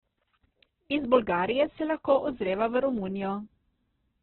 Iz Bolgarije se lahko ozreva v Romunijo.